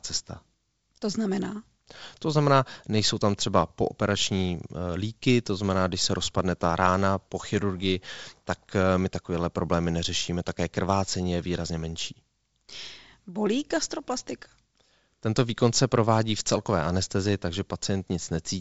cesta. To znamená? To znamená, nejsou tam třeba pooperační eh, líky, to znamená, když se rozpadne ta rána po chirurgii, tak eh, my takovéhle problémy neřešíme, také krvácení je výrazně menší. Bolí gastroplastika? Tento výkon se provádí v celkové anestezi, takže pacient nic necítí